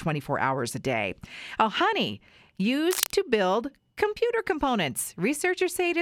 24 hours a day. Oh, honey, used to build Computer components. Researchers say it